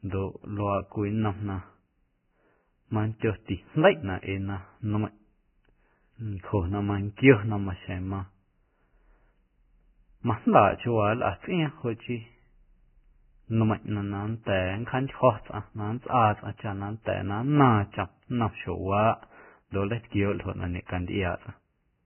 ndoꞌ luaaꞌ cwii nnom na mandyo tijndeiꞌnaꞌ ee na nmeiⁿꞌ ncjo na manquio na maxjeⁿ ma majndaaꞌ chiuuwaa nlꞌa tsꞌiaaⁿ joꞌ chii nmeiⁿꞌ ꞌnaⁿ na nnda̱a̱ nncjaantyjo̱ tsꞌaⁿ na nntsꞌaa tsꞌaⁿ chaꞌ na nnda̱a̱ nnaaⁿ chom nnom xjowaaꞌ ndoꞌ nleitquiooꞌ ljo na ñecantꞌiaaꞌ tsꞌaⁿ.